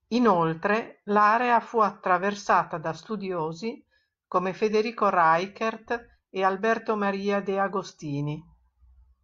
Inoltre l'area fu attraversata da studiosi come Federico Reichert e Alberto Maria De Agostini.